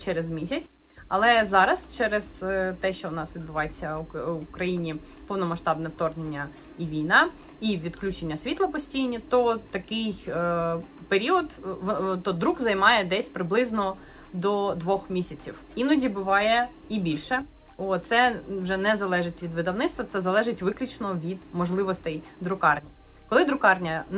через місяць. Але зараз, через е, те, що в нас відбувається в Україні повномасштабне вторгнення і війна, і відключення світла постійні, то такий е, період е, то друк займає десь приблизно до двох місяців. Іноді буває і більше. О, це вже не залежить від видавництва, це залежить виключно від можливостей друкарні. Коли друкарня